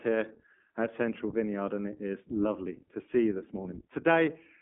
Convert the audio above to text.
here at Central Vineyard, and it is lovely to see you this morning. Today,